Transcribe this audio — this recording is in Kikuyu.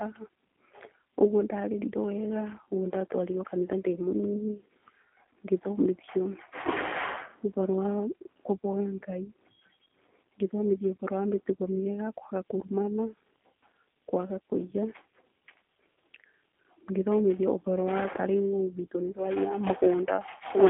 ta ũguo ndarerirwo wega. ũguo ndatwarirwo kanitha ndĩ mũnini.Ngĩthomithio ũboro wa kũboya Ngai.Ngĩthomithio ũboro wa mĩtugo mĩega. Kwaga kũrumana. Kwaga kũiya. Ngĩthomithio ũboro wa ta rĩu gwitũ nĩtwathiaga mũgũnda. ũguo